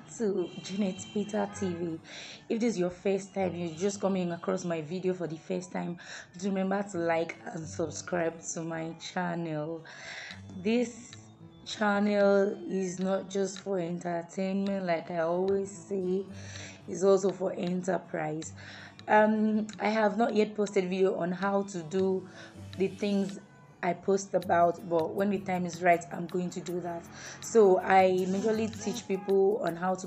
to Janet Peter TV. If this is your first time, you're just coming across my video for the first time, do remember to like and subscribe to my channel. This channel is not just for entertainment, like I always say, it's also for enterprise. Um, I have not yet posted video on how to do the things I post about, but when the time is right, I'm going to do that. So I mainly teach people on how to